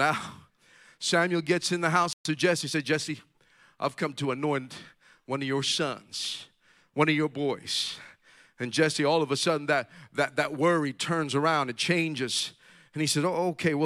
now. Samuel gets in the house of Jesse, said, Jesse, I've come to anoint one of your sons, one of your boys. And Jesse, all of a sudden, that, that, that worry turns around, it changes. And he said, Oh, okay, well,